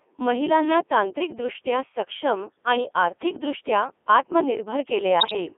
महिलांना तांत्रिकदृष्टया सक्षम आणि आर्थिकदृष्टय़ा आत्मनिर्भर केले आहे.